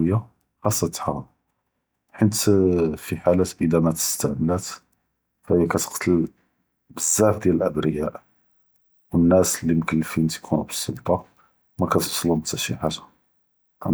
קסתהא، חינת פי חאלאת אִדא מא אסתעמלת פהי כתקטל בזאף דיאל לאבריאא ו אנאס לי מכליפין תיקונוא באלניסבה מא כתוצלהם תא שי חאגה،